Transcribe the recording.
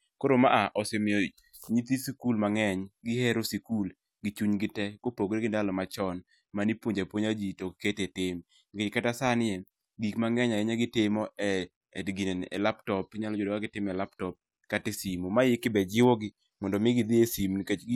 Koro mae osemiyo nyithi sikul mang'eny gihero sikul gi chunygi te kopogore gi ndalo machon mane ipuonjo apuonja ji to ok ket etim. Nikech kata sanie gik mang'eny ahinya negitimo e ginene e laptop, inyalo yudo ka gitimo e laptop kata e simu. Ma eki be jiwogi mondo mi gidhi e sime nikech